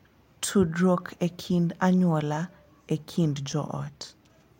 Tudruok e kind anyuola e kind joot